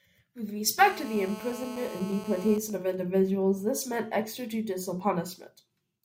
With respect to the imprisonment and deportation of individuals this meant extrajudicial punishment.